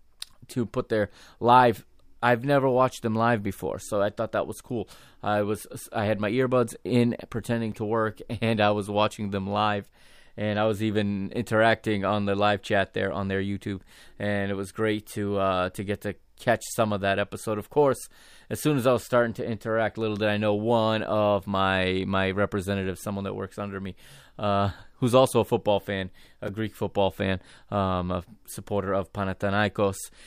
to put their live I've never watched them live before, so I thought that was cool. I was I had my earbuds in, pretending to work, and I was watching them live, and I was even interacting on the live chat there on their YouTube, and it was great to uh, to get to catch some of that episode. Of course, as soon as I was starting to interact, little did I know one of my my representatives, someone that works under me, uh, who's also a football fan, a Greek football fan, um, a supporter of Panathinaikos.